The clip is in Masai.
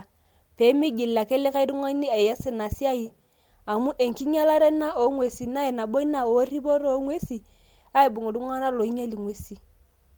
pimiigil ake likae tung'ani aes inasiai amu enkinyalare ina o ng'uesin. Na nabo ina erripoto o ng'uesin aibung' iltung'anak loinyel ing'uesin.